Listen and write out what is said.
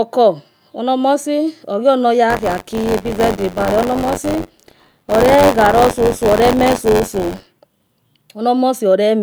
kukus ogio. oya khielu aki obize. demalo. olekualo soso, olemososo. ono. tmosi oleme.